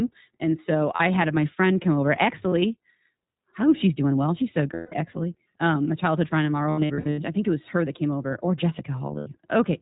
and so I had my friend come over, Exley. I hope she's doing well. She's so great, Exley. Um, a childhood friend in our old neighborhood, and I think it was her that came over, or Jessica Hawley. Okay,